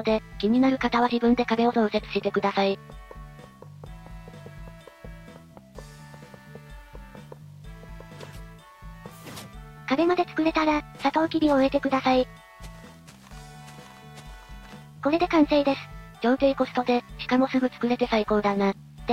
で、気になる方は自分で壁を増設してください。壁まで作れたら、サトウキビを植えてください。これで完成です。超低コストで、しかもすぐ作れて最高だな。で